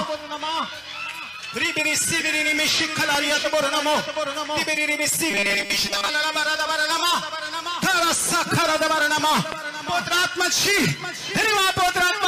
Ribiri sivirini meşi kalar yadı borunama. biri mi sivirini beşine balala barada baranama. Tarasa karada baranama. Botra atmacı. Deriva